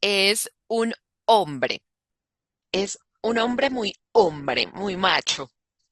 es un hombre. Es un hombre muy hombre, muy macho,